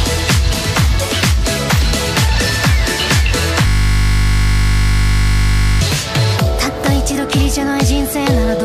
じゃない人生ならど